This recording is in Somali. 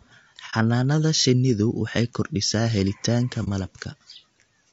Xannaanada shinnidu waxay kordhisaa helitaanka malabka.